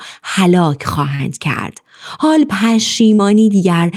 هلاک خواهند کرد. حال پشیمانی دیگر